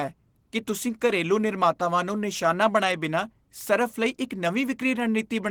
ਹੈ ਕਿ ਤੁਸੀਂ ਘਰੇਲੂ ਨਿਰਮਾਤਾਵਾਂ ਨੂੰ ਨਿਸ਼ਾਨਾ ਬਣਾਏ ਬਿਨਾਂ ਸਰਫ਼ ਲਈ ਇੱਕ ਨਵੀਂ ਵਿਕਰੀ ਰਣਨੀਤੀ